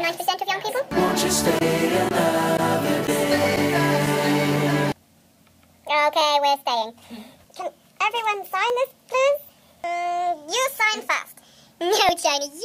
90% of young people? Okay, we're staying. Can everyone sign this, please? Mm, you sign first. No, China, you